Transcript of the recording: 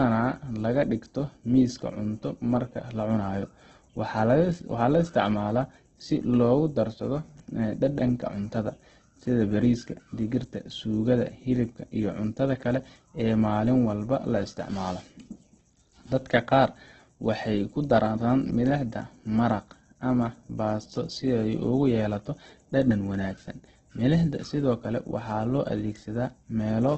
badanaa la dhigto miiska cunto marka la cunayo. Waxaa la isticmaalaa si loogu darsado dhadhanka cuntada, sida bariiska, digirta, suugada, hilibka, iyo cuntada kale ee maalin walba la isticmaalo. Dadka qaar waxay ku daraan milixda maraq ama baasto si ay ugu yeelato dhadhan wanaagsan. Milixda sidoo kale waxaa loo adeegsadaa meelo